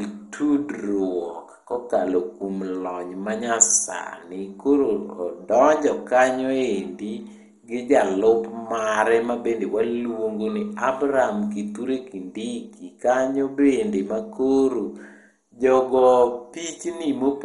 tudruok kokalo kuom lony manyasani. Koro odonjo kanyoendi gi jalupne mabe waluongo ni Abraham Kithure Kindiki, kanyo bende makoro jogo pichni